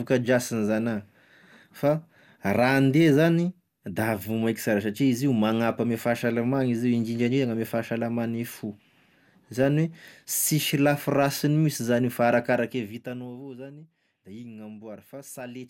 vokadrasin'izany a, fa raha ande zany da vao maiky sara satria izy io magnampy ame fahasalama izy io indrindra indrindra ame fahasalamagne fo, zany hoe, sisy lafirasiny mihinsy zany io, fa arakarake vitanao avao zany de igny gn'amboara fa s'aletry